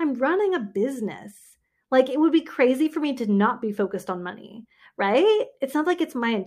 I'm running a business. Like it would be crazy for me to not be focused on money, right? It's not like it's my